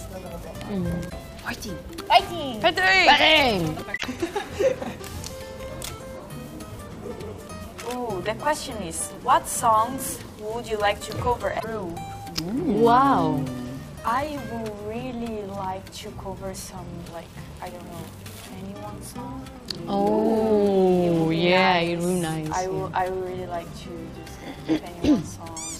just a little bit. 음. 화이팅! 화이팅! the question is, what songs would you like to cover as group? Wow. I would really like to cover some, like, I don't know, anyone song. Oh, yeah, it would be nice. I would, yeah. I would really like to just anyone song. Some